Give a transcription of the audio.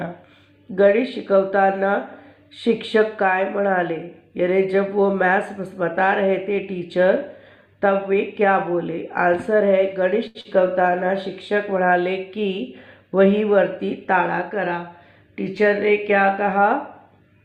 गणित शिकवताना शिक्षक काय मनाले यानी जब वो मैथ्स बता रहे थे टीचर तब वे क्या बोले आंसर है गणित शिकवताना शिक्षक कि वही वर्ती ताड़ा करा टीचर ने क्या कहा